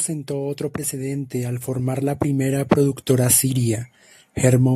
sentó otro precedente al formar la primera productora siria: Hermon